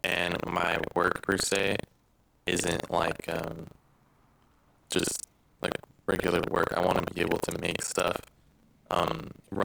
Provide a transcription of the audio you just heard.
and my work per se isn't like um, just like regular work. I want to be able to make stuff, um, run